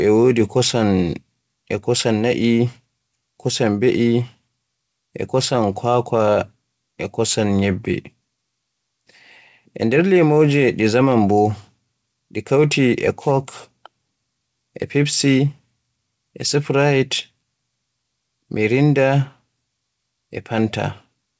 e wodi kosam, kosam na'i, e kosan be'i, e kosam kwakwa e kosam nyabbe. E wodi lemoje di zaman ko hawti e coke, Pepsi, sprite, Miranda, e fanta.